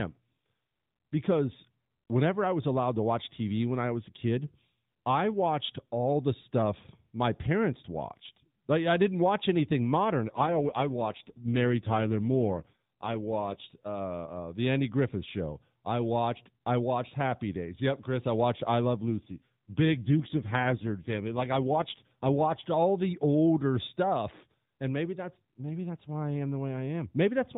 am. Because whenever I was allowed to watch TV when I was a kid, I watched all the stuff my parents watched. Like I didn't watch anything modern. I I watched Mary Tyler Moore. I watched uh, uh, the Andy Griffith Show. I watched I watched Happy Days. Yep, Chris, I watched I Love Lucy big Dukes of Hazzard family. Like I watched I watched all the older stuff and maybe that's maybe that's why I am the way I am. Maybe that's